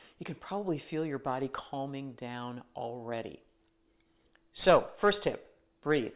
You can probably feel your body calming down already. So, first tip breathe.